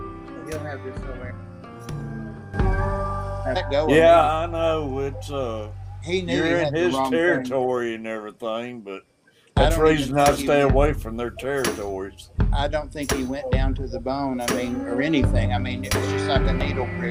he'll have this over. yeah, I know it's uh, he knew you're in his territory and everything, but that's the reason I stay went, away from their territories. I don't think he went down to the bone. I mean, or anything. I mean, it was just like a needle prick,